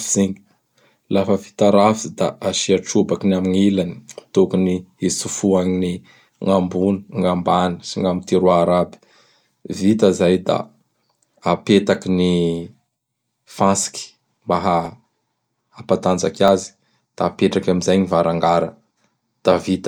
igny. Lafa vita rafitsy da asia trobaky gn' amin' ilany tokony hitsofohan'gn ny ambony, gn'ambany sy gn' am tiroara aby. Vita zay da apetaky ny fantsiky mampatanjaky azy; da apetakay amin'izay gny varangara. Da vita